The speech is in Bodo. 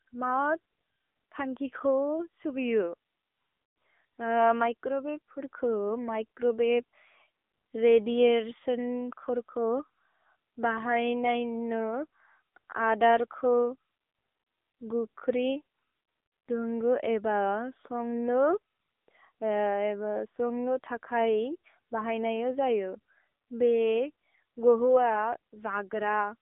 मात् थन्गिखो सुबियु। मिच्रोववे पुर मिच्रोववे रदिअतिओन् खुर्को बहय्नैनु अदर्खो गुक्रि, दुन्गु एब सोन्ग्नु, एब सोन्ग्नु थकै बहय्नैनु जयु। भे गुहुव जग्र